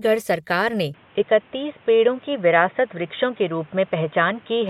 सरकार ने इकतीस पेड़ों की विरासत वृक्षों के रूप में पहचान की